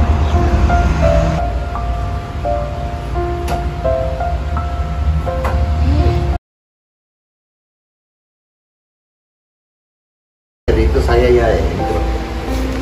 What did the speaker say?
perritos hay allá adentro.